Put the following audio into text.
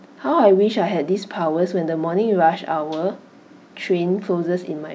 how I wish I had these powers when the morning rush hour train closes in my